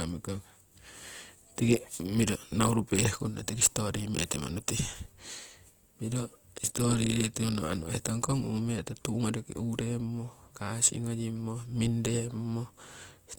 mikong tiki miro nouru pehkungno tiki stori metimo nutihe. Piro stori retimo nawa' nohetong kong umeto tugoriki uremmo kasi ngoyimmo, mingremmo